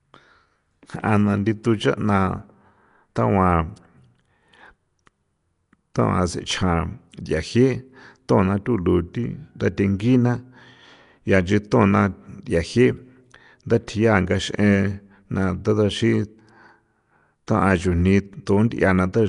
Jꞌana ndithu chaꞌna thaguan thaguan see chan ya jie tuna thulo thi dathengi na yanchi tóna ndiajié nthatjia ngaxen na tha daxin taa jꞌan chujni tuundíana